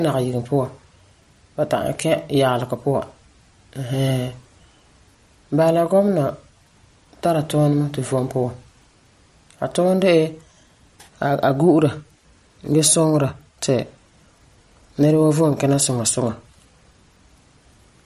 nayigum puan. Ba ta'am kɛ̃ yaalegɔ puan ɛɛn hɛɛn. Bala la gɔmena tari tuunɛ mɛ tu vom puan. A tuunɛ la a gu'ura gee suŋera ti nɛra woo vom kina suŋa suŋa.